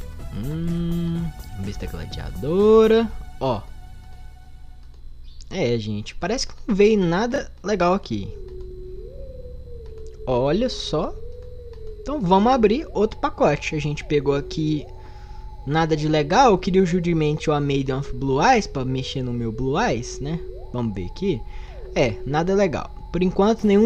Hum, vista gladiadora. Ó. É, gente, parece que não veio nada legal aqui. Olha só. Então vamos abrir outro pacote. A gente pegou aqui nada de legal. Eu queria urgentemente o Maiden of Blue Eyes para mexer no meu Blue Eyes, né? Vamos ver aqui. É, nada legal. Por enquanto, nenhum